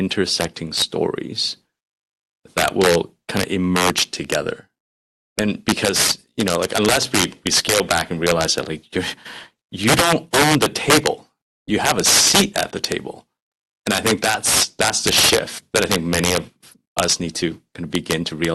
intersecting stories that will kind of emerge together. And because, you know, like unless we we scale back and realize that like you you don't own the table. You have a seat at the table. And I think that's that's the shift that I think many of us need to kind of begin to